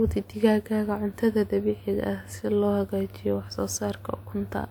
Quudi digaagga cuntada dabiiciga ah si loo hagaajiyo wax soo saarka ukunta.